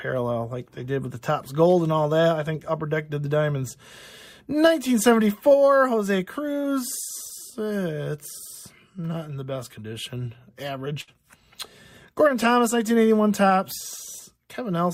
parallel, like they did with the Topps Gold and all that. I think Upper Deck did the Diamonds. 1974, Jose Cruz. It's not in the best condition. Average. Gordon Thomas, 1981 Topps. Kevin